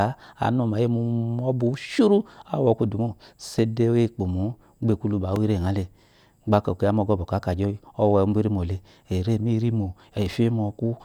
anma eyi mɔba wu shuru, awokudu mo. sede eyi ikpomo gba ekulu awɔ irimo aale gba aka moyɔwugba əa. kagyi ɔwe burimo le ere mirimo efye mɔku